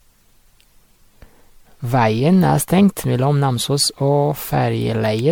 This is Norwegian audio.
- Veien er stengt mellom Namsos og ferjeleiet